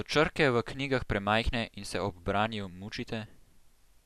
črke v knjigah premajhne in se ob branju mučite?